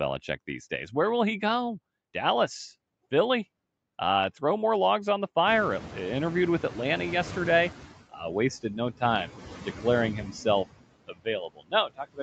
Belichick these days. Where will he go? Dallas, Philly. Uh, throw more logs on the fire. Interviewed with Atlanta yesterday. wasted no time declaring himself – available. No, talked about